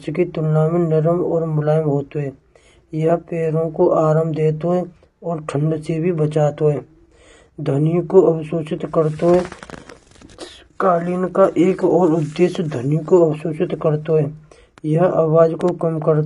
हैं। यह पैरों को आराम देतो हय। और ठंड से भी बचतो हय। यह पैरों को आराम देतो हय। और ठंड से भी बचतो हय। ध्वनि को अवशोषित करतो हय। कालीन का एक और उद्देश्य ध्वनि को अवशोषित करतो हय। यह आवाज को कम करतो